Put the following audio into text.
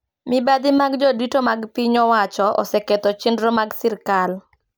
Mibadhi mag jodito mag piny owacho oseketho chendro mag sirkal